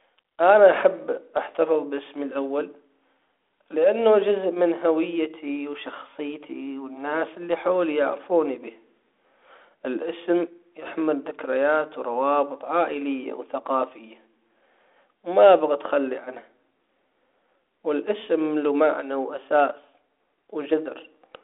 انا احب احتفظ باسمي الاول. لانه جزء من هويتي وشخصيتي والناس اللي حولي يعرفوني به. الاسم يحمل ذكريات وروابط عائلية وثقافية. وما ابغى تخلي عنه. والاسم له معنى و اساس وجذر.